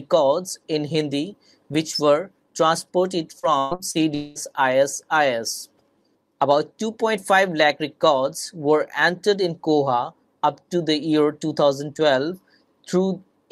records in Hindi which were transported from CDS ISIS. About 2.5 lakh records were entered in Koha up to the year 2012 through